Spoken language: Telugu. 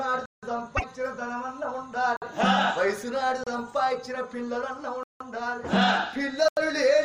సంపాదించిన ధనమన్న ఉండాలి వయసునాడు సంపాదించిన పిల్లలన్న ఉండాలి పిల్లలు లేని